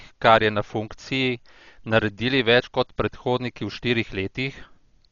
kar je na funkciji, naredili več kot predhodniki v štirih letih?